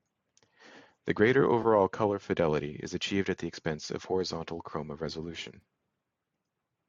The greater overall color fidelity is achieved at the expense of horizontal chroma resolution.